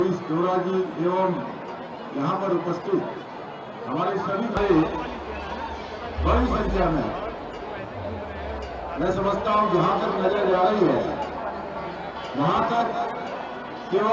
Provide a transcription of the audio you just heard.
हरीश दोरा जी एवं यहाँ पर उपस्थित हमारे सभी भाई बड़ी संख्या में मैं समझता हूं जहां तक नजर जा रही है वहां तक